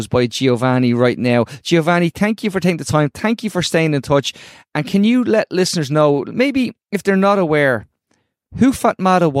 by Giovanni right now. Giovanni, thank you for taking the time. Thank you for staying in touch. And can you let listeners know, maybe if they're not aware, who Fatmata